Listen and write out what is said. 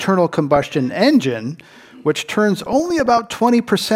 internal combustion engine, which turns only about 20%